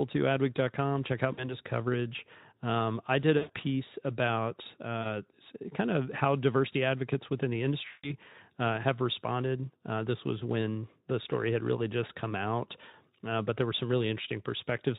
to adweek.com. Check out coverage. Um, I did a piece about uh, kind of how diversity advocates within the industry uh, have responded. Uh, this was when the story had really just come out uh, but there were some really interesting perspectives